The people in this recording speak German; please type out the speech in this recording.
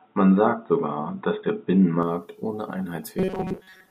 Man sagt sogar, dass der Binnenmarkt ohne Einheitswährung